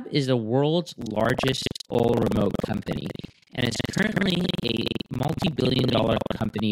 is the world's largest all remote company and is currently a multi billion dollar company